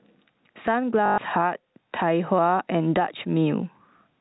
Sunglass Hut Tai Hua and Dutch Mill